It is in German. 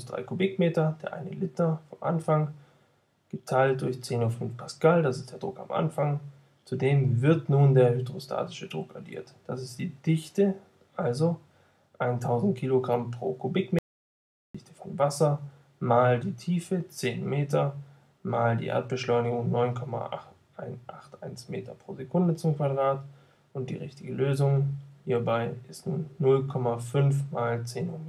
3 Kubikmeter, der eine Liter vom Anfang, geteilt durch 10 hoch 5 Pascal, das ist der Druck am Anfang. Zudem wird nun der hydrostatische Druck addiert. Das ist die Dichte, also 1000 Kilogramm pro Kubikmeter, Dichte von Wasser, mal die Tiefe 10 Meter, mal die Erdbeschleunigung 9,181 Meter pro Sekunde zum Quadrat und die richtige Lösung hierbei ist nun 0,5 mal 10 hoch